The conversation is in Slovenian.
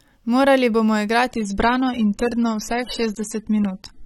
Morali bomo igrati zbrano in trdno vseh šestdeset minut.